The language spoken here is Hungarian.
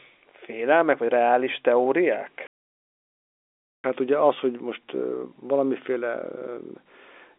félelmek, vagy reális teóriák? Hát ugye az, hogy most ö, valamiféle ö,